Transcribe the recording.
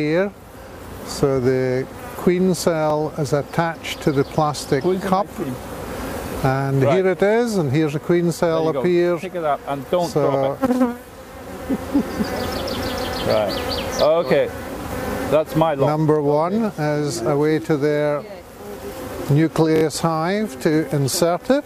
care. So the queen cell is attached to the plastic cup. And right. here it is, and here's a queen cell up here. Pick it up and don't so. drop it. Uh, right. Okay. That's my Number one is a way to their nucleus hive to insert it.